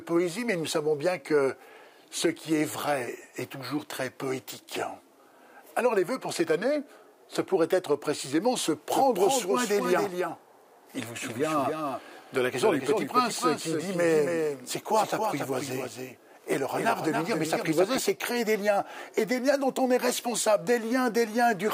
poésie, mais nous savons bien que ce qui est vrai est toujours très poétique. Alors les vœux pour cette année, ça pourrait être précisément se prendre soin des liens. Il vous souvient de la question du petit prince qui dit mais c'est quoi s'apprivoiser et le renard de lui dire, mais s'apprivoiser, c'est créer des liens, et des liens dont on est responsable, des liens, des liens